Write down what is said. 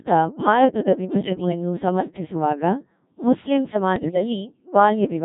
ಭಾರತದ ವಿಭಜನೆಯನ್ನು ಸಮರ್ಥಿಸುವಾಗ, ಮುಸ್ಲಿಂ ಸಮಾಜದಲ್ಲಿ ಬಾಲ್ಯ